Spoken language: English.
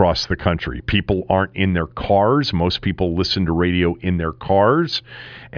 across the country. People aren't in their cars. Most people listen to radio in their cars